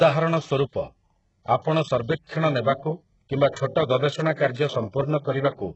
ଉଦାହରଣ ସ୍ୱରୂପ, ଆପଣ ସର୍ବେକ୍ଷଣ ନେବାକୁ କିମ୍ବା ଛୋଟ ଗବେଷଣା କାର୍ଯ୍ୟ ସମ୍ପୂର୍ଣ୍ଣ କରିବାକୁ